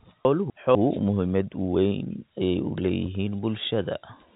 Xooluhu muhiimad weyn ayay u leeyihiin bulshada.